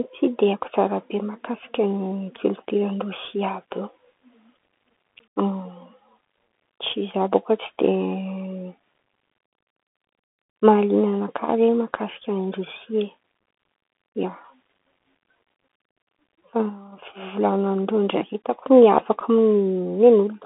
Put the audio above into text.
tsy de aiko tsara be makasika ny kilitiorandreo Riosy àby io tsy Zaho bôkô tsy de mahalin̈a nakà zen̈y e makasika Riosy e, ia fa fivolan̈andreo ndraiky itako miavaka nin'olo